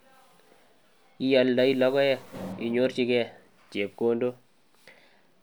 ioldoi lokoek inyorchi gee chepkondok